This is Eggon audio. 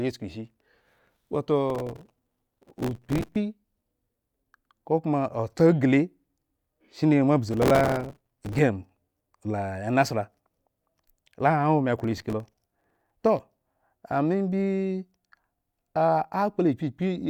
chukushi wato okpekpe kokoma otghi shine. Moabzi lo lŋ game la enasla la a ŋha wo meklo iskhki lo. toh amembi akkpla kpekpe